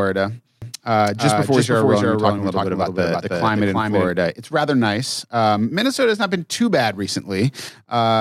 Florida. Uh, just before we started rolling, we were talking a little bit about the the climate in Florida. It's rather nice. Um, Minnesota has not been too bad recently. Um,